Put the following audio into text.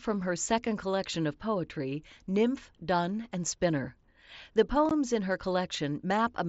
from her second collection of poetry, Nymph, Dun, and Spinner. The poems in her collection map